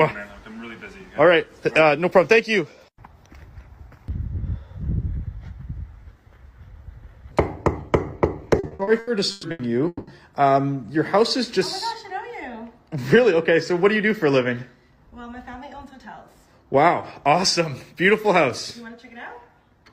wow. I'm really busy. All right. Uh, no problem. Thank you. Sorry for disturbing you. Um, your house is just. Oh my gosh, I know you. Really? Okay. So, what do you do for a living? Well, my family owns hotels. Wow. Awesome. Beautiful house. You want to check it out?